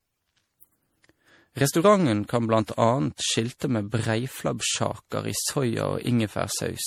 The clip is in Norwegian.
Restauranten kan blant annet skilte med breiflabbkjaker i soya- og ingefærsaus